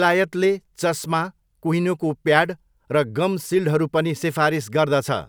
बेलायतले चस्मा, कुहिनोको प्याड र गम सिल्डहरू पनि सिफारिस गर्दछ।